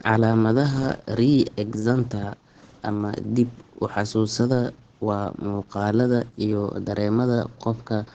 calamadaha re excenta ama dib u xasuusnaada waa muuqaallada iyo dareemada qofka